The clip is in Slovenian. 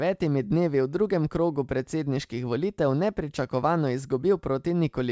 devetimi dnevi v drugem krogu predsedniških volitev nepričakovano izgubil proti Nikoliću.